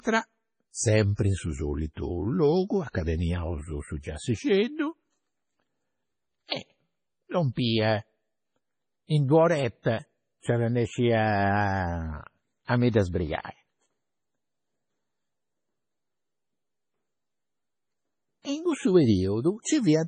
sempri in su solitu logu, a ca teniaus su giassixeddu e lompia. In u' oretta nci arrennescia a a mi dda sbrigai. In cussus periudus nci fiant